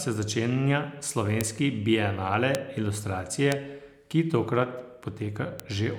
se začenja Slovenski bienale ilustracije, ki tokrat poteka že